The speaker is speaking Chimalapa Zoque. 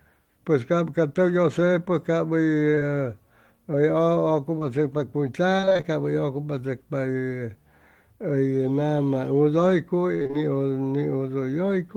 pues cap ca tʉk yʉsepʉ cap hʉy ʉcupachʉcpa cuchara cap hʉy ʉcupachʉcpa hʉy hʉ nama udʉycuy niudʉycuy